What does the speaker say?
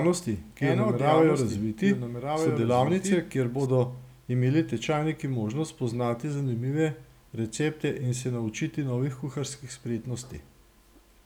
Ena od dejavnosti, ki jo nameravajo razviti, so delavnice, kjer bodo imeli tečajniki možnost spoznati zanimive recepte in se naučiti novih kuharskih spretnosti.